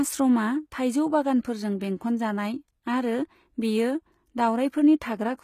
आश्रमा थायजौ बागानफोरजों बेंखन जानाय आरो बेयो दावरायफोरनि थाग्रा